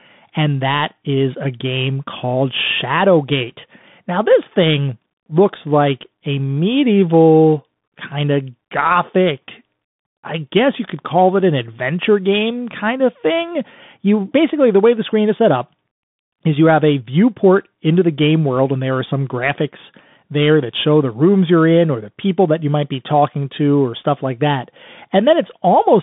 and that is a game called Shadowgate. Now, this thing looks like a medieval kind of gothic I guess you could call it an adventure game kind of thing. You basically, the way the screen is set up is you have a viewport into the game world, and there are some graphics there that show the rooms you're in or the people that you might be talking to or stuff like that. And then it's almost